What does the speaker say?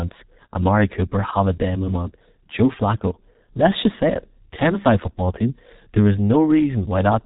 Browns? Amari Cooper, have a day, my man. Joe Flacco, Let's just say it. 10 5 football team, there is no reason why that